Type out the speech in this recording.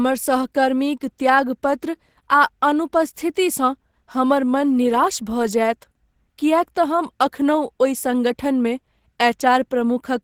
हमर सहकर्मीक त्यागपत्र आ अनुपस्थितिसँ हमर मन निरास भऽ जायत किएक तँ हम एखनहु ओहि सङ्गठनमे एचआर प्रमुखक